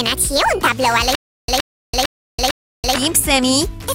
și eu un tablou al lui timp, Semi! Îți